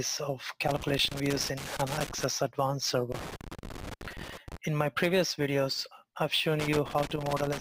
of calculation views in HANA XS Advanced Server. In my previous videos, I've shown you how to model a